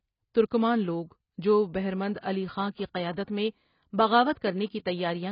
ترکمان لوگ جو بہرمند علی خاں کی قیادت میں بغاوت کرنے کی تیاریاں